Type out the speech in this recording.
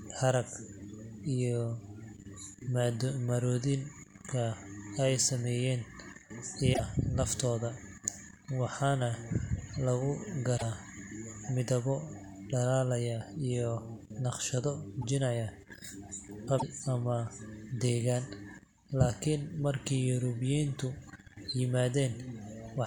harag, iyo marooyinka ay sameeyaan laftooda, waxaana lagu gartaa midabbo dhalaalaya iyo naqshado muujinaya ama deegaan. Laakiin markii Yurubiyiintu yimaadeen,